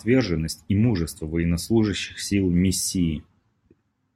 самоотверженность и мужество военнослужащих сил Миссии.